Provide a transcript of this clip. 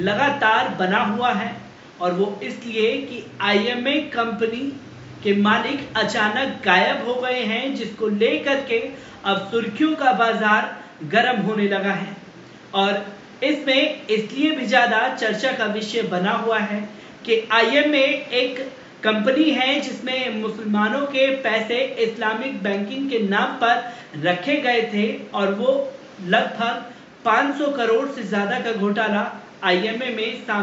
लगातार बना हुआ है और वो इसलिए कि आईएमए कंपनी के मालिक अचानक गायब हो गए हैं जिसको लेकर के अब सुर्खियों का बाजार गर्म होने लगा है और इसमें इसलिए भी ज़्यादा चर्चा का विषय बना हुआ है कि आईएमए एक कंपनी है जिसमें मुसलमानों के पैसे इस्लामिक बैंकिंग के नाम पर रखे गए थे और वो लगभग 500 करोड़ से ज़्यादा का घोटाला आईएमए में सामने